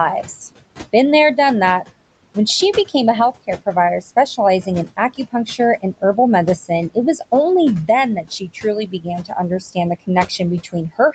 lives. Been there, done that. When she became a healthcare provider specializing in acupuncture and herbal medicine, it was only then that she truly began to understand the connection between her